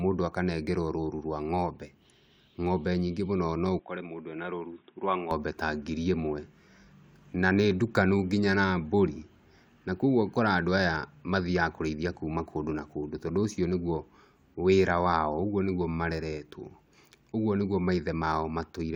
mũndũ akanengerwo rũru rwa ng'ombe. Ng'ombe nyingĩ mũno noũkore mũndũ ena rũru rwa ng'ombe ta ngiri ĩmwe na nĩndukanu nginya na mbũri, na koguo ũkoraga andũ aya mathiaga kũrĩithia kuma kũndũ na kũndũ tondũ ũcio nĩguo wĩra wao ũguo nĩguo mareretwo, ũguo nĩguo maithe mao matũire